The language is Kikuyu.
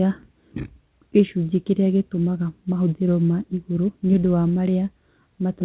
gĩcunjĩ kĩrĩa gĩtũmaga mahũthĩro ma igũrũ nĩũndũ wa marĩa